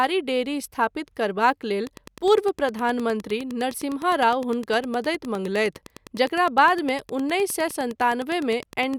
dairy स्थापित करबाक लेल पूर्व प्रधानमन्त्री नरसिम्हा राव हुनकर मदति मंगलैथ जकरा बादमे उन्नैस सए सन्तानबेमे